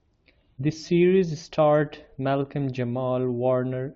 This series starred Malcolm-Jamal Warner